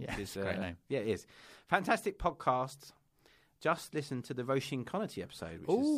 Yeah, is, uh, great name. Yeah, it is. Fantastic podcast. Just listen to the Roisin Conaty episode, which Ooh,